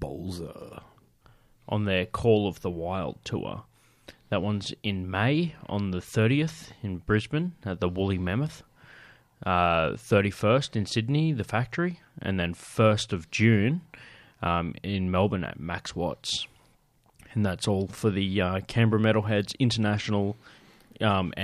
Bölzer on their Call of the Wild tour. That one's in May on the 30th in Brisbane at the Woolly Mammoth, uh, 31st in Sydney, the factory, and then 1st of June um, in Melbourne at Max Watts. And that's all for the uh, Canberra Metalheads International um,